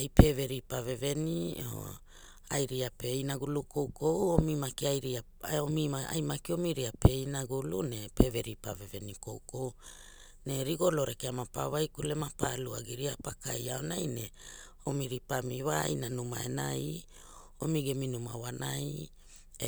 pe veripa veveni or ai ria pe inagulu koukou omi maki ai ria aiomi ai maki omi ria pe inagulu ne peveripa veveni koukou ne rigolo rekea ma paia waikule mapa alu agiria pakai aonai ne omi ripami wa aina numa enai omi gemi ruman wanai